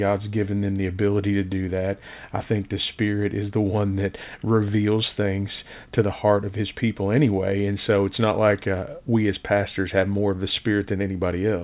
God's given them the ability to do that. I think the Spirit is the one that reveals things to the heart of His people anyway, and so it's not like uh, we as pastors have more of the Spirit than anybody